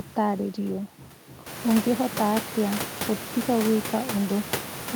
gũtarĩrio, ũngĩhota atĩa gũtiga gwĩka ũndũ